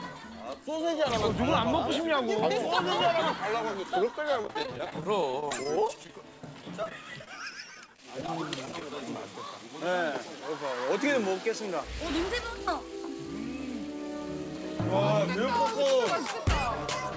소세지 하나만. 누구는 안 먹고 싶냐고. 소세지 하나만 달라고 했는데 그렇게 잘못됐냐? 그럼. 어? 자. 네, 어떻게든 먹겠습니다. 오 냄새 좋다. 와, 매운 거.